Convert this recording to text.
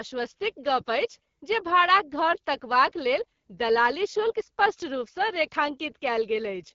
आश्वस्ति क गप्प अछि जे भाड़ा क घर तकबाक लेल दलाली शुल्क स्पष्ट रूपसँ रेखाङ्कित कयल गेल